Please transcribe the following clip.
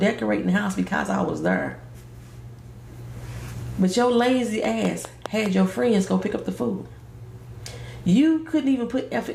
decorating the house because I was there. But your lazy ass had your friends go pick up the food. You couldn't even put effort